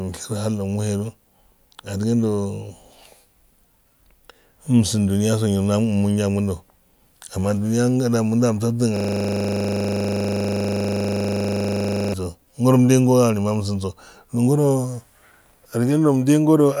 yehe usher hatlogimeye adigendo usi dunniyaso m-mo njagun do amma doniya nyiron dan msaftin ndaliso ngoro mde goyo walima msin goro so adigendo